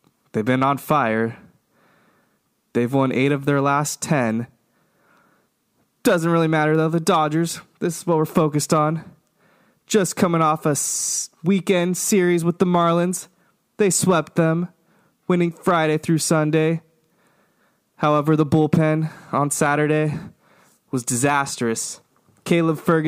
They've been on fire. They've won eight of their last 10. Doesn't really matter, though. The Dodgers, this is what we're focused on. Just coming off a weekend series with the Marlins, they swept them, winning Friday through Sunday. However, the bullpen on Saturday was disastrous. Caleb